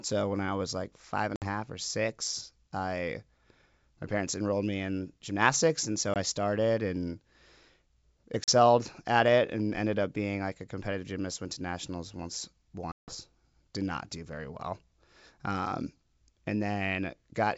so when I was like five and half or six, I my parents enrolled me in gymnastics, and so I started and excelled at it, and ended up being like a competitive gymnast. Went to nationals once. Once did not do very well, um, and then got